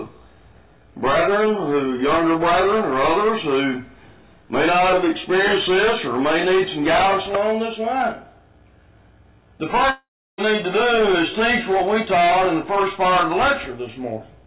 brethren, who younger brethren or others who may not have experienced this or may need some guidance along this line. The first need to do is teach what we taught in the first part of the lecture this morning